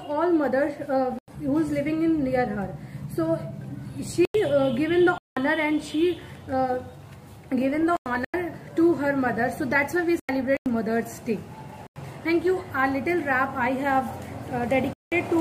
all mothers uh, who's living in near her. So uh, given the honor and she uh, given honor to her mother. So that's why we Mother's Day. Thank you. A little wrap I have dedicated uh, dedicated to